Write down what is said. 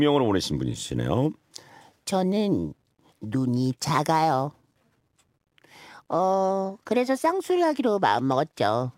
익명으로 보내신 분이시네요. 저는 눈이 작아요. 어, 그래서 쌍수를 하기로 마음먹었죠.